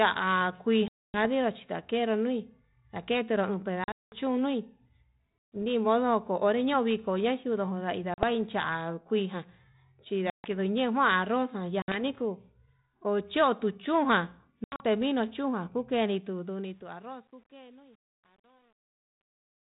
ya'á, kuijan kadiro chindakeru nuin ndakeru uun pedazo chún nui nimodo kuu onró ño'o viko ñayunduu ndai ndavai ya'á kuijan, chindakeño ndejuan arroz nayani kuu ocho tuu chunján nute vinuu chunjan kuu kenitu ndunitu kuu arroz kukenui arroz, arroz